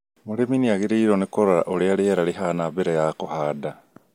Mũrĩmi nĩagĩrĩirwo nĩ kũrora ũrĩa rĩera rĩhana mbere ya kũhanda